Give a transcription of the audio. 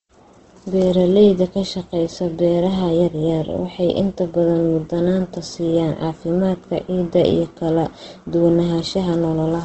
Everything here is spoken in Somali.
Beeraleyda ka shaqeysa beeraha yaryar waxay inta badan mudnaanta siiyaan caafimaadka ciidda iyo kala duwanaanshaha noolaha.